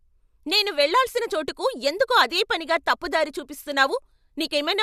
నేను వెళ్ళాల్సిన చోటుకు ఎందుకు అదే పనిగా తప్పు దారి చూపిస్తున్నావు. నీకేమైనా